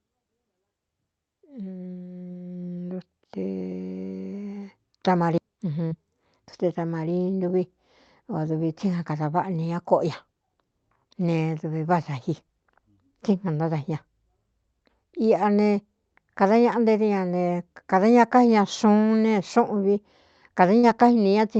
nedvnariarii nví dv tsígan kadā váꞌa ni ña kóꞌo ña ne dv váꞌáda ítsígan ntádaji ña ꞌa ne kada ñaꞌ n d aekda ña kái ña xuun ne xúꞌun vi kāda ña káji ni ñá